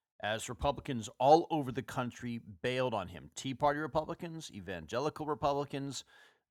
as Republicans all over the country bailed on him Tea Party Republicans, evangelical Republicans,